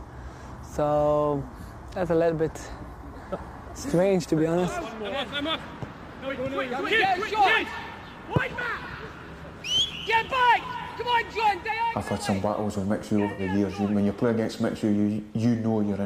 So that's a little bit Strange, to be honest. I'm off, I'm off. No, Get back! Come on, John, I've had some battles with Mixu over the years. when you play against Mixu, you, you know you're